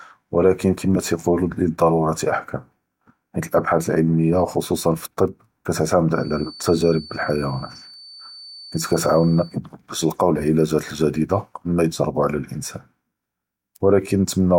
אבל כימה תייקולו ב אלצרורה אח’קאם חית אלאח’ת’اث אלעילמיה ח’צוצא פלטב כאתעד’ד עלא אלתג’ריב דיאל אלח’יואןין, חית כאתעאונא באש נקאו אלעלאגאת אלחדיה קבל מא יתג’רבו עלא לאנסאן, אבל נתמנהו